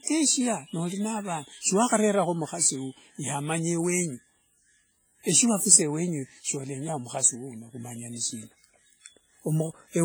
newateshya nori naavana siwahareraho omuhasiwo yamanya ewenyu, eshia wafisa wenyu shiolenyanga muhasiwo uno humanya neshina,